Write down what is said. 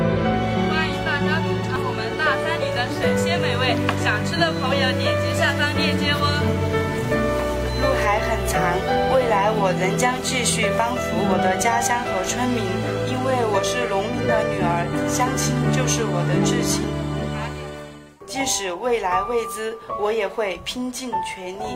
欢迎大家品尝我们大山里的神仙美味，想吃的朋友点击下方链接哦。路还很长，未来我仍将继续帮扶我的家乡和村民，因为我是农民的女儿，乡亲就是我的至亲。即使未来未知，我也会拼尽全力。